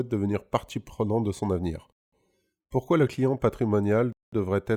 devenir partie prenante de son avenir. Pourquoi le client patrimonial devrait